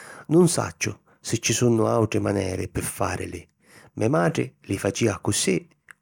Nun sacciu si ci sunnu àutri maneri pi fàrili. Me matri li facìa accussì